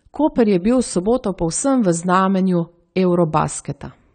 Koper je bil v soboto povsem v znamenju eurobasketa.